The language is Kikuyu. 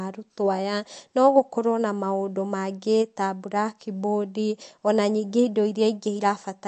arutwo aya, no gũkorwo na maũndũ mangĩ ta blackboard, o na ningĩ indo irĩa ingĩ irabatarĩkana